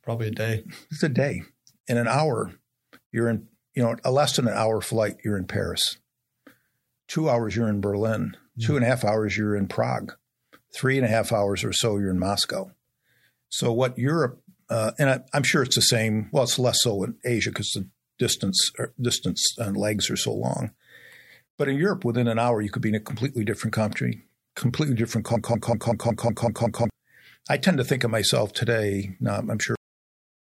Probably a day. It's a day in an hour, you're in, you know, a less than an hour flight, you're in Paris. Two hours, you're in Berlin. Mm-hmm. Two mm. and a half hours, you're in Prague. Three and a half hours or so, you're in Moscow. So what Europe, uh, and I, am sure it's the same. Well, it's less so in Asia because the distance er, distance and uh, legs are so long. But in Europe, within an hour, you could be in a completely different country, completely different culture, I tend to think of myself today. Now, I'm sure